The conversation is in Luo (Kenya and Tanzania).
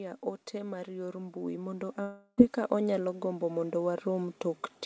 ote mar yor mbui mondo ka onyalo gombo mondo warom tok